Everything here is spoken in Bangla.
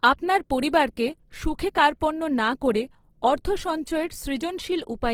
আপনার পরিবারকে সুখে কার্পণ্য না করে অর্থ সঞ্চয়ের সৃজনশীল উপায়